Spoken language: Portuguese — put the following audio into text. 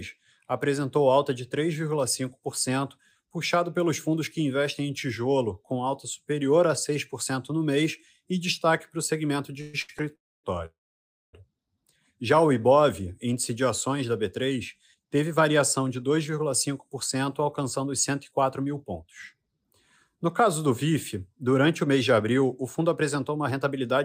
apresentou alta de 3,5% puxado pelos fundos que investem em tijolo, com alta superior a 6% no mês e destaque para o segmento de escritório. Já o IBOV, índice de ações da B3, teve variação de 2,5%, alcançando os 104 mil pontos. No caso do VIF, durante o mês de abril, o fundo apresentou uma rentabilidade